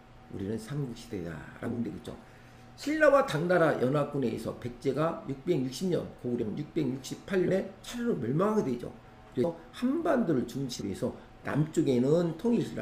우리는 삼국시대다라고 보면 되겠죠. 신라와 당나라 연합군에 의해서 백제가 660년, 고구려는 668년에 차례로 멸망하게 되죠. 그래서 한반도를 중심으로 해서 남쪽에는 통일신라,